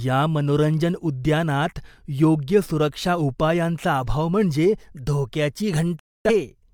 या मनोरंजन उद्यानात योग्य सुरक्षा उपायांचा अभाव म्हणजे धोक्याची घंटा आहे.